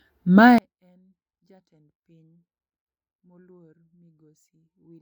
Mae en jatend piny moluor Migosi